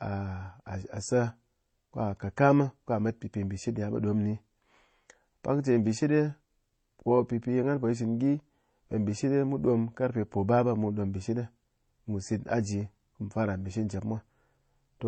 a se gha ko gha kat kam ko ghá met pipi nbishit ye gha po ɗóm ɗi pakche mbɨshit ko pɨpi ye ghan po shitchɨn gyi ɓe mbɨshit mu ɗom karfe póbap mu ɗom mbɨshit, mu sit aji mu fara mbishit njep mwa to